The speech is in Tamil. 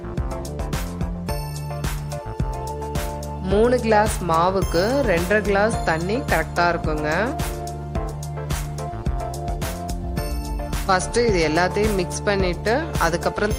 மூணு கிளாஸ் மாவுக்கு ரெண்டரை கிளாஸ் தண்ணி கரெக்டாக இருக்குங்க ஃபஸ்ட்டு இது எல்லாத்தையும் மிக்ஸ் பண்ணிவிட்டு அதுக்கப்புறம்